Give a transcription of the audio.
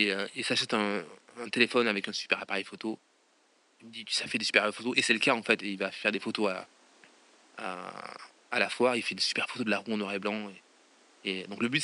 il s'achète un, téléphone avec un super appareil photo. Il me dit ça fait des super photos et c'est le cas en fait. Et il va faire des photos à à, à, la fois Il fait une super photo de la roue en noir et blanc. Et, donc, le but,